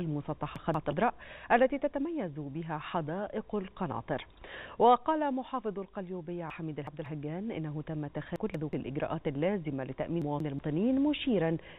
والمسطحات الخضراء التي تتميز بها حدائق القناطر وقال محافظ القليوبية عبد الحميد الهجان إنه تم اتخاذ كل الإجراءات اللازمة لتأمين المواطنين مشيرا